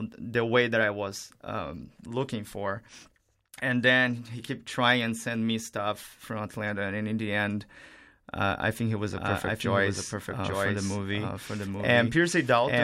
the way that I was um, looking for and then he kept trying and send me stuff from Atlanta, and in the end, uh, I think he was a perfect choice uh, for the movie. And Piercy Dalton,